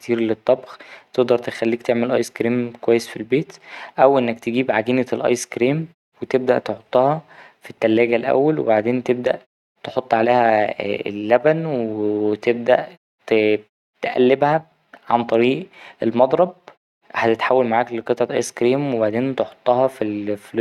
كتير للطبخ تقدر تخليك تعمل أيس كريم كويس في البيت أو أنك تجيب عجينة الأيس كريم وتبدأ تحطها في التلاجة الأول وبعدين تبدأ تحط عليها اللبن وتبدأ ت ـ تقلبها عن طريق المضرب هتتحول معاك لقطعة أيس كريم وبعدين تحطها في الفريزر